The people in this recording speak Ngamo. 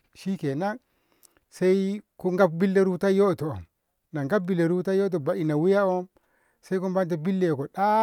shikean saiku gafko billa rutoyyoto nagaf rutayyoto ba'ino wuyawo saiko monte billeko